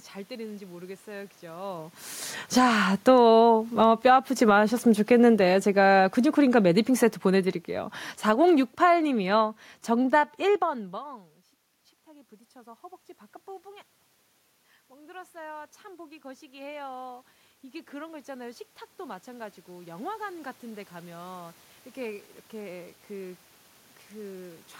잘 때리는지 모르겠어요. 그죠? 자, 또, 어, 뼈 아프지 마셨으면 좋겠는데, 제가 근육크림과 매디핑 세트 보내드릴게요. 4068님이요. 정답 1번 멍. 시, 식탁에 부딪혀서 허벅지 바깥 부분에 멍들었어요. 참 보기 거시기 해요. 이게 그런 거 있잖아요. 식탁도 마찬가지고 영화관 같은 데 가면 이렇게 이렇게 그그 그